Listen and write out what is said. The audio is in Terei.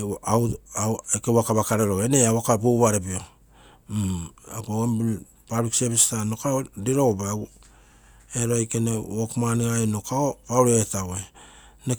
iko work apakareroge. work pugupa repio. iago bougainville public service taa nno kuago rilogupa, egu ee roikene work man gai nno kuago full etagui. Noke